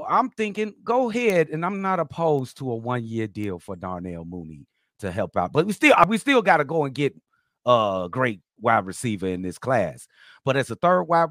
I'm thinking, go ahead, and I'm not opposed to a one year deal for Darnell Mooney to help out, but we still uh, we still got to go and get a uh, great wide receiver in this class. But as a third wide